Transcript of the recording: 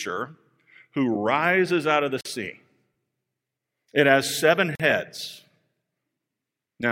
who rises out of the sea. It has seven heads.